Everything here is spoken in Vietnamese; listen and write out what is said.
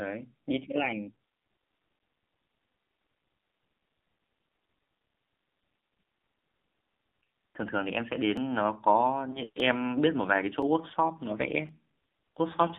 Đấy, đi chữa lành thường thường thì em sẽ đến nó có như em biết một vài cái chỗ workshop nó vẽ workshop